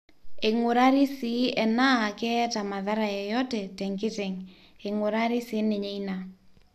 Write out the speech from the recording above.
eing'urari sii enaa keeta madhara yeyote tenkiteng, eing'urari sininye ina